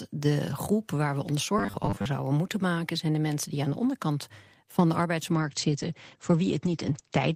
de groep waar we ons zorgen over zouden moeten maken, zijn de mensen die aan de onderkant van de arbeidsmarkt zitten, voor wie het niet een tijdelijke